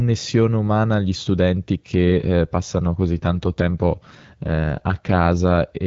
connessione umana agli studenti che eh, passano così tanto tempo eh, a casa